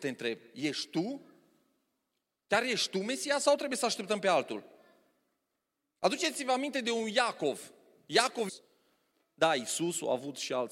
te întrebi, ești tu? Dar ești tu Mesia sau trebuie să așteptăm pe altul? Aduceți-vă aminte de un Iacov. Iacov Da, Isus a avut și alți